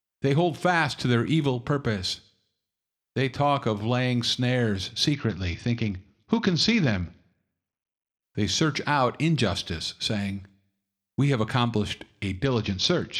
They hold fast to their evil purpose. They talk of laying snares secretly, thinking, Who can see them? They search out injustice, saying, We have accomplished a diligent search.